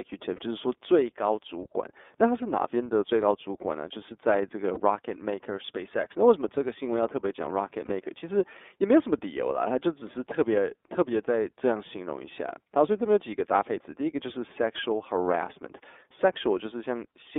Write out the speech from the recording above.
executive 就是说最高主管。那他是哪边的最高主管呢？就是在这个 Rocket Maker SpaceX。那为什么这个新闻要特别讲 Rocket Maker？其实也没有什么理由啦，他就只是特别特别在这样形容一下。好，所以这边有几个搭配词，第一个就是 sexual harassment。sexual 就是像性